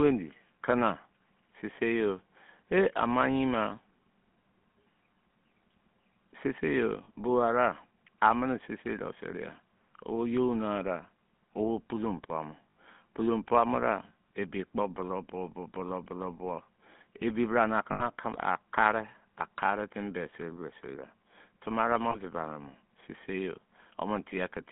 indi lana seisei yo eh ama yein ma seisei bo ara amene seisei de seriai o yo na da o plo pai-mo plo pai-mo da ebi kpo bolou bo bo bolou bolou bowo ebi bra na kana a kere kere timi be seri kpo seriai tamara mo ziba ra mo seisei yo omene teke te